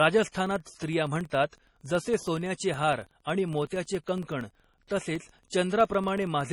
राजस्थानात स्त्रिया म्हणतात 'जसे सोन्याचे हार आणि मोत्याचे कंकण, तसेच चंद्राप्रमाणे माझे